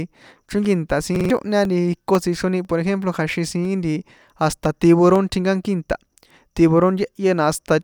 chrínkí nta siín nchóhña nti iko por ejemplo kja̱xin siín hasta tiburón tjinkánki inta tiburón yéhye na hasta